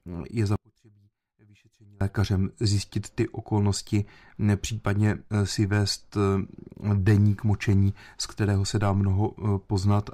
je zapotřebí vyšetření lékařem, zjistit ty okolnosti, případně eh, si vést deník močení, z kterého se dá mnoho poznat